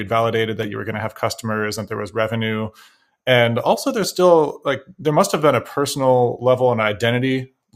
validated that you were going to have customers and there was revenue and also there's still like there must have been a personal level and identity